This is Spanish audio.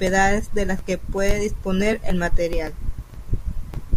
propiedades de las que puede disponer el material.